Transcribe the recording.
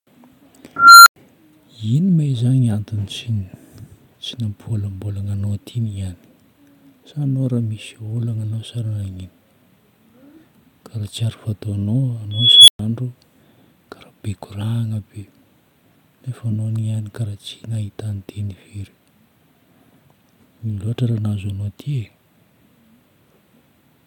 Ino ma izagny antony tsy, tsy nampivôlambôlagna anao ty niany. Sa anao raha misy olagna anao sa raha nanino? Karaha tsy ary fataonao, anao isan'andro karaha be koragna be. Nefa anao niany karaha tsy nahitan-teny firy. Ino loatra raha nahazo anao ty e?